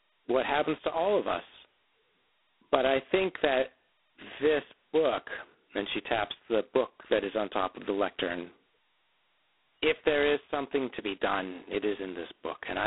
what happens to all of us. But I think that this book, and she taps the book that is on top of the lectern. If there is something to be done, it is in this book, and